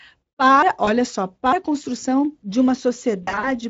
para, olha só, para a construção de uma sociedade